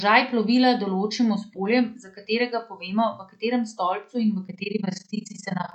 plovila določimo s poljem, za katerega povemo, v katerem stolpcu in v kateri vrstici se